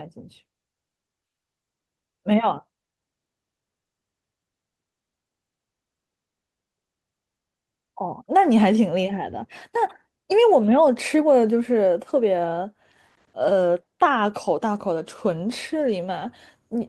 进去？没有。哦，那你还挺厉害的。那因为我没有吃过，就是特别呃大口大口的纯吃藜麦，你